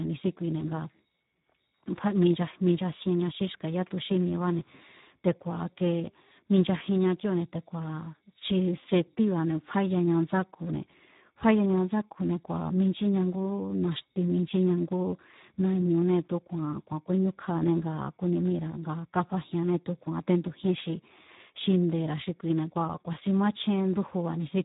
ni̱síkuine̱ nga fa, mincha, minchasienña xí xka̱ yátuxíniebáne̱ te̱ku̱a̱ ke minchajinña kíóo̱ne̱ te̱ku̱a̱ xi setíba̱ne̱ fáyaña ndsáku̱ne̱, fáyaña ndsáku̱ne̱ kua̱ mijchíña ngú naxti mijnchíña ngú nañuné tu̱úku̱a̱n ku̱a̱n kúeñúkjáanée̱ ngaa̱ kúnímíra̱ ngaa̱ káfajiaanné tu̱úku̱a̱n kátendujíén xi xi nde̱ra̱ xi kuine̱ kua̱ ku̱a̱sín máchjen ndújuba̱